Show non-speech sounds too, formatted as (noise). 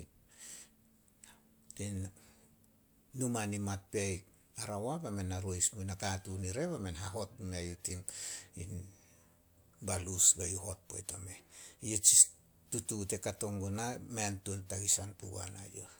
tin numa nimat pea i Arawa be men na rueis muin nakatuun ire be men hahot mume youh tin (hesitation) balus bai youh hot poit omeh. Yi (unintelligible) tutuut e kato guna, mei tuan tagisan pugua nai youh.